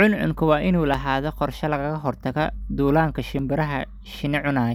Cuncunku waa inuu lahaadaa qorshe lagaga hortagayo duullaanka shimbiraha shinni cunaya.